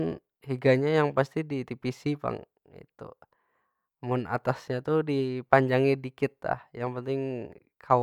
higanya yang pasti ditipisi pang, kaytu. Mun atasnya tu dipanjangi dikit lah, yang penting